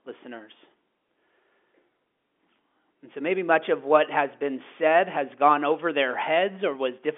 listeners. And so maybe much of what has been said has gone over their heads or was